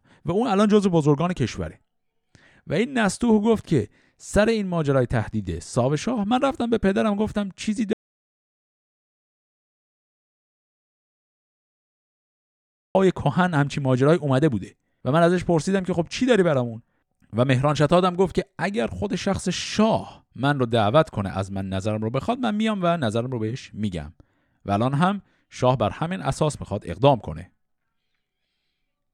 و اون الان جزو بزرگان کشوره و این نستوه گفت که سر این ماجرای تهدیده ساو شاه من رفتم به پدرم گفتم چیزی داری های کهن همچی ماجرای اومده بوده و من ازش پرسیدم که خب چی داری برامون و مهران شتادم گفت که اگر خود شخص شاه من رو دعوت کنه از من نظرم رو بخواد من میام و نظرم رو بهش میگم و الان هم شاه بر همین اساس میخواد اقدام کنه